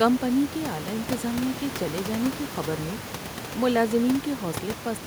company کے اعلی انتظامیہ کے چلے جانے کی خبر نے ملازمین کے حوصلے پست